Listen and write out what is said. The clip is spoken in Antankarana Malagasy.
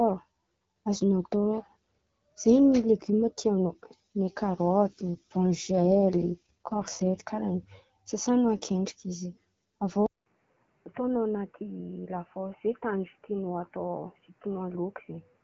azon̈ao atao zen̈y legiomo tian̈ao ne karôty, bronzely, korzety karàha in̈y. Sasan̈ao ankendriky izy, avy eo ataon̈ao an̈aty lafaoro zay tandry tian̈ao atao, zay aloky zen̈y,